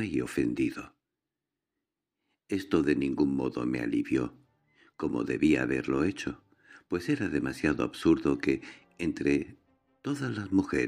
y ofendido. Esto de ningún modo me alivió, como debía haberlo hecho, pues era demasiado absurdo que, entre todas las mujeres,